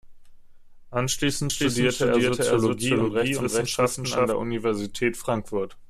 Anschließend studierte er Soziologie und Rechtswissenschaften an der Universität Frankfurt.